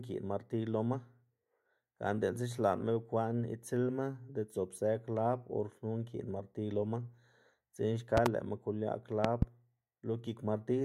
nkiꞌn martiy loma. Gana diꞌltsa xlaꞌnma bekwaꞌn itsilma diꞌt zobzë klab or knu nkiꞌn martiy loma dzekna xka lëꞌma koliaꞌ klab lo gik martiy